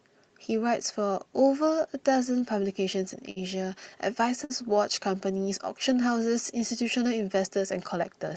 he writes for over a dozen publications in Asia and advises watch companies auction houses institutional investors and collectors